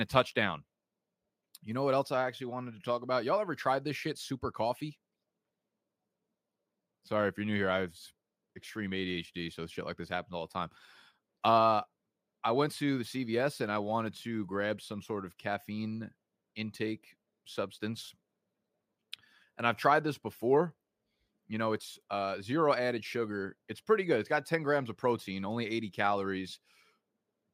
a touchdown. You know what else I actually wanted to talk about? Y'all ever tried this shit, super coffee? Sorry if you're new here. I have extreme ADHD, so shit like this happens all the time. Uh, I went to the CVS and I wanted to grab some sort of caffeine intake substance and I've tried this before. You know, it's uh, zero added sugar. It's pretty good. It's got 10 grams of protein, only 80 calories,